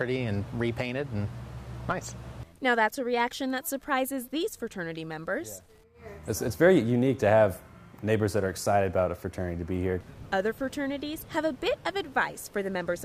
pretty and repainted and nice. Now that's a reaction that surprises these fraternity members. Yeah. It's, it's very unique to have neighbors that are excited about a fraternity to be here. Other fraternities have a bit of advice for the members